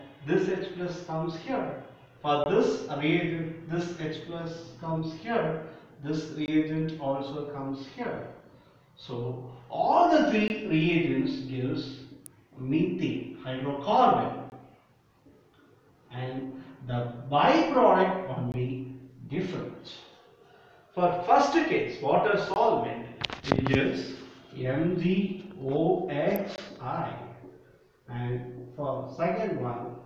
this H plus comes here. For this reagent, this H plus comes here. This reagent also comes here. So all the three reagents gives methane hydrocarbon and the byproduct only be different. For first case, water solvent is MgOxI and for second one